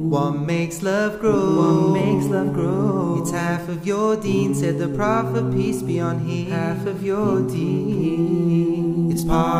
what makes love grow? What makes love grow? It's half of your deen, said the prophet, peace be on him. Half of your deen. It's part